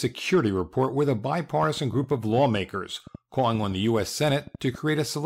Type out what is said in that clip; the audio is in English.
security report with a bipartisan group of lawmakers calling on the U.S. Senate to create a select